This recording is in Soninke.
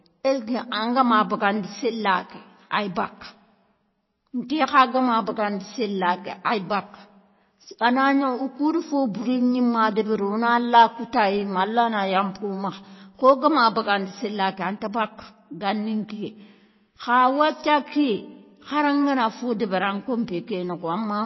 esska ngama bagandi, séla ké ay baka. nké kha gama bagandi séla ké ay baka. Anagno okoudou fo bouré gnouma débéri, ona la kouta yime alla na yampomakha, khogama bagandi séla ké, anta baka gani nkiyé. Kha wathia kiyé khara ngana fo débéri an nkompé ké nokho anma